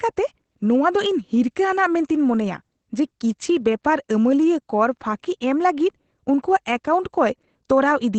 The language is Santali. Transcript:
ᱞᱮᱠᱟᱛᱮ, ᱱᱚᱶᱟ ᱫᱚ ᱤᱧ ᱦᱤᱨᱠᱷᱟᱹ ᱟᱱᱟᱜ ᱢᱮᱱᱛᱮᱧ ᱢᱚᱱᱮᱭᱟ ᱡᱮ ᱠᱤᱪᱷᱤ ᱵᱮᱯᱟᱨ ᱟᱹᱢᱟᱹᱞᱤᱭᱟᱹ ᱠᱚᱨ ᱯᱷᱟᱹᱠᱤ ᱮᱢ ᱞᱟᱹᱜᱤᱫ ᱩᱱᱠᱚᱣᱟᱜ ᱮᱹᱠᱟᱣᱩᱱᱴ ᱠᱚᱭ ᱛᱚᱨᱟᱣ